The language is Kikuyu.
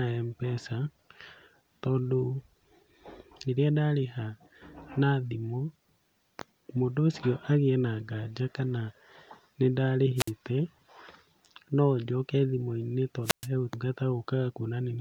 Mpesa, tondũ rĩrĩa ndarĩha na thimũ mũndũ ũcio agĩe na nganja kana nĩndarĩhĩte, no njoke thimũ-inĩ tondũ he ũtungata ũkaga kuonania